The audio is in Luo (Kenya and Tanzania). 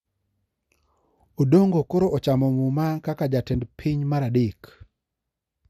Odongo koro ochamo muma kaka ja-tend piny mar adek.